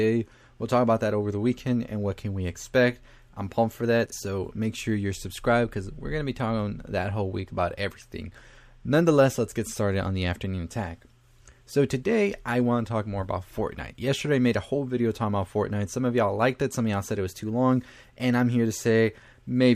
We'll talk about that over the weekend and what can we expect. I'm pumped for that, so make sure you're subscribed because we're gonna be talking that whole week about everything. Nonetheless, let's get started on the afternoon attack. So today I want to talk more about Fortnite. Yesterday I made a whole video talking about Fortnite. Some of y'all liked it, some of y'all said it was too long, and I'm here to say maybe